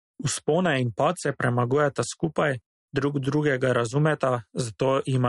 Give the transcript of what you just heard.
Vzpone in padce premagujeta skupaj, drug drugega razumeta, zato jima